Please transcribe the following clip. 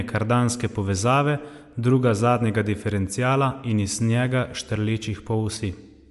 kardanske povezave, druga zadnjega diferenciala in iz njega štrlečih polosi.